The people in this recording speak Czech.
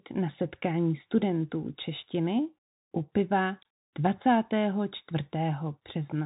na setkání studentů češtiny u piva 24. března.